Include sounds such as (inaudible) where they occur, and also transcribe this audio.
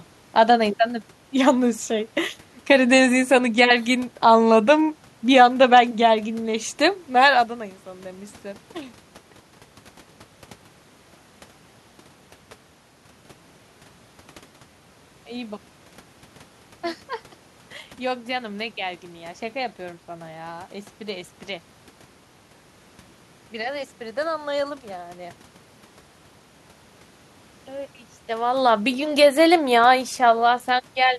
Adana insanı (laughs) yalnız şey. Karadeniz insanı gergin anladım. Bir anda ben gerginleştim. Meğer Adana insanı demişsin. İyi Yok canım ne gergini ya. Şaka yapıyorum sana ya. Espri espri. Biraz espriden anlayalım yani. Öyle işte valla. Bir gün gezelim ya inşallah. Sen gel